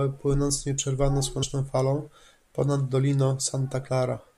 płynąc nieprzerwaną słoneczną falą ponad doliną Santa Clara.